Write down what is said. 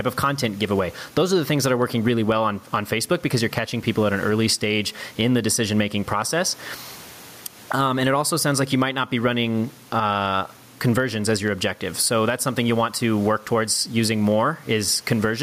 of content giveaway. Those are the things that are working really well on on Facebook because you're catching people at an early stage in the decision making process. Um, and it also sounds like you might not be running. Uh, conversions as your objective. So that's something you want to work towards using more is conversions